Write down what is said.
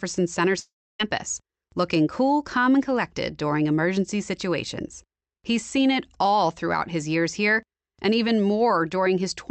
Jefferson's Center campus, looking cool, calm, and collected during emergency situations. He's seen it all throughout his years here, and even more during his